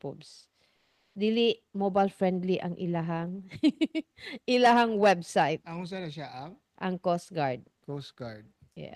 pubs dili mobile friendly ang ilahang ilahang website ang unsa na siya ang ang Coast Guard Coast Guard